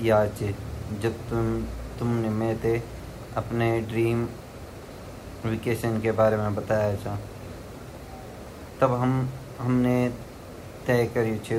याद ची ना कि हमुन योक बार ड्रीम देखि छो कि वैक्शन मा के-के बारा मा बातोल अर वे प्रेमिका ब्वनी की मेते ता क्वे ड्रेमो याद नि ची